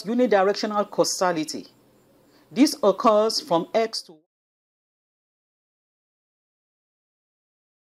unidirectional causality? This occurs from x to y if the set of estimated coefficients